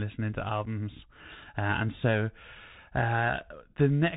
listening to albums. Uh, and so uh, the next